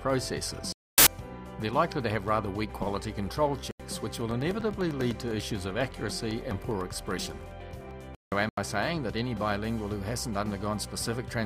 processes. They're likely to have rather weak quality control checks, which will inevitably lead to issues of accuracy and poor expression. I saying that any bilingual who hasn't undergone specific